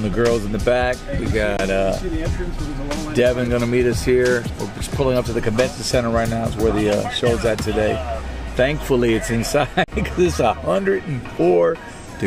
the girls in the back. We got. Uh, Devin going to meet us here. We're just pulling up to the convention center right now. It's where the uh, show's at today. Thankfully, it's inside because it's 104